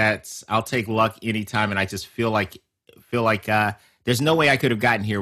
that's I'll take luck anytime, and I just feel like feel like uh, there's no way I could have gotten here